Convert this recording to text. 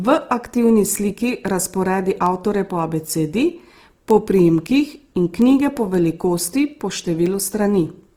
V aktivni sliki razporedi avtorje po abecedi, po priimkih in knjige po velikosti, po številu strani.